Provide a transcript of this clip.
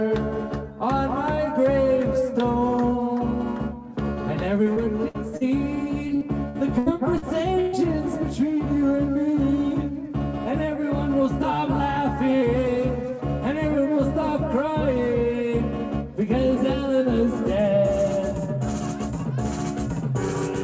on my gravestone, and everyone can see the conversations between you and me, and everyone will stop.